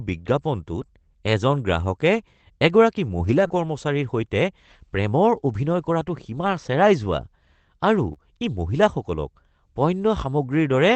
বিজ্ঞাপনটোত এজন গ্ৰাহকে এগৰাকী মহিলা কৰ্মচাৰীৰ সৈতে প্ৰেমৰ অভিনয় কৰাটো সীমা চেৰাই যোৱা আৰু ই মহিলাসকলক পন্য সামগ্ৰীৰ দৰে